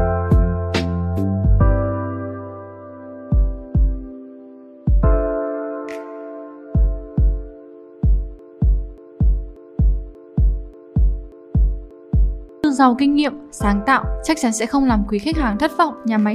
sư giàu kinh nghiệm, sáng tạo chắc chắn sẽ không làm quý khách hàng thất vọng. Nhà máy